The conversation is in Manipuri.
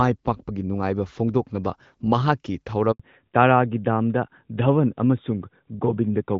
ꯃꯥꯏꯄꯥꯛꯄꯒꯤ ꯅꯨꯡꯉꯥꯢꯕ ꯐꯣꯡꯗꯣꯛꯅꯕ ꯃꯍꯥꯛꯀꯤ ꯊꯧꯔꯝ, ꯇꯔꯥ ꯒꯤ ꯗꯝꯗ ꯙꯥꯋꯟ ꯑꯃꯁꯨꯡ ꯒꯣꯕꯤꯟꯗ